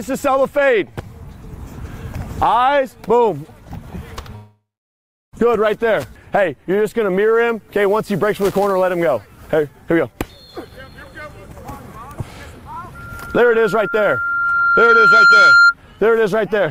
to sell the fade. Eyes, boom. good right there. Hey, you're just gonna mirror him. Okay, once he breaks from the corner, let him go. Hey, here we go. There it is right there. There it is right there. There it is right there.